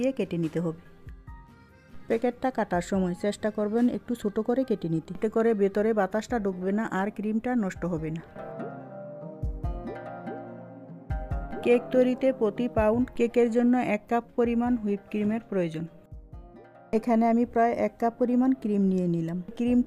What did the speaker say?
দিয়ে কেটে নিতে হবে প্যাকেটটা কাটার সময় চেষ্টা করবেন একটু ছোট করে কেটে নিতে এতে করে ভেতরে বাতাসটা ঢুকবে না আর ক্রিমটা নষ্ট হবে না কেক তৈরিতে প্রতি পাউন্ড কেকের জন্য এক কাপ পরিমাণ হুইপ ক্রিমের প্রয়োজন এখানে আমি প্রায় এক কাপ পরিমাণ ক্রিম নিয়ে নিলাম ক্রিমটা